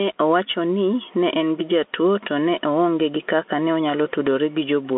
owacho ni ne en gi jatuo to ne oonge gi kaka ne onyalo tudore gi jobura